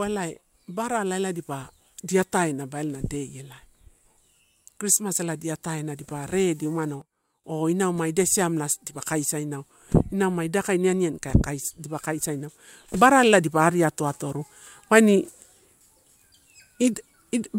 elai barala dipa, diata ena ela na dei elae christmas ela di ataena dipa redi umano inau ma ida siamela dipa kaisainau. Barala dipa ariato atorui waini id